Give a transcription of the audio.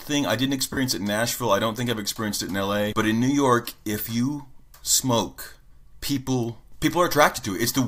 thing. I didn't experience it in Nashville. I don't think I've experienced it in LA. But in New York, if you smoke, people people are attracted to it. It's the